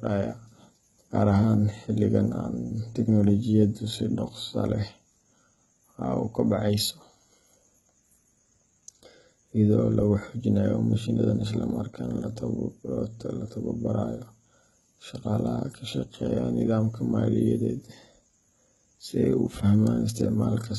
kordhaya, gaar ahaan xilligan ay tiknoolojiyaddu si dhakhso leh u kobcayso. Iyada oo lagu xoojinayo mashiinnadan isla markaana la tababarayo shaqaalaha ka shaqeeya nidaamka maaliyadeed si ay u fahmaan isticmaalka